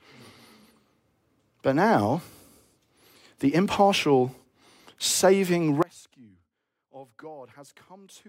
But now, the impartial, saving to